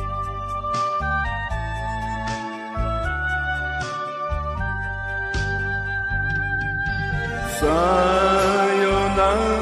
さよな